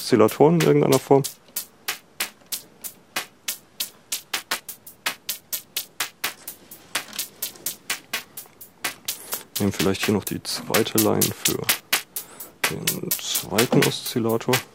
Oszillatoren in irgendeiner Form. Nehmen vielleicht hier noch die zweite Line für den zweiten Oszillator.